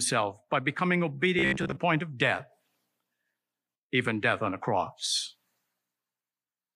himself by becoming obedient to the point of death, even death on a cross.